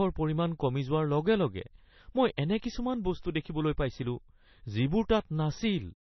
পৰিমাণ কমি যোৱাৰ লগে লগে মই এনে কিছুমান বস্তু দেখিবলৈ পাইছিলোঁ যিবোৰ তাত নাছিল